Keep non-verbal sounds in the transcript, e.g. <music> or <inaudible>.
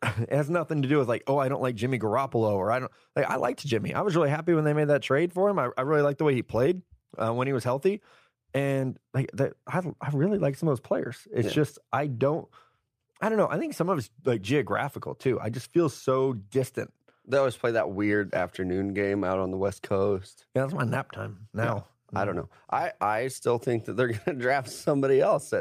it has nothing to do with like, oh, I don't like Jimmy Garoppolo or I don't like I liked Jimmy. I was really happy when they made that trade for him. I, I really liked the way he played uh, when he was healthy, and like that, I I really like some of those players. It's yeah. just I don't. I don't know. I think some of it's like geographical too. I just feel so distant they always play that weird afternoon game out on the West Coast. Yeah, that's my nap time now. Yeah. I don't know. I, I still think that they're <laughs> going to draft somebody else at